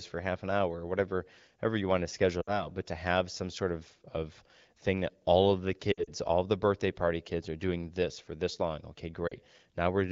for half an hour, or whatever, however you want to schedule But to have some sort of, of thing that all of the kids, all of the birthday party kids are doing this for this long. Okay, great. Now we're